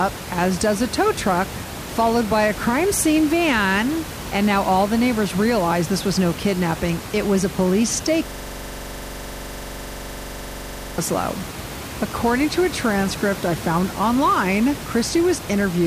up, as does a tow truck, followed by a crime scene van. And now all the neighbors realize this was no kidnapping. It was a police stakeout Koslow. According to a transcript I found online, Kristi was interviewed